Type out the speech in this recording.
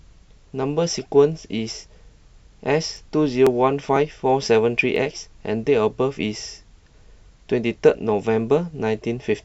number sequence is S two zero one five four seven three X and date of birth is twenty third November nineteen fifty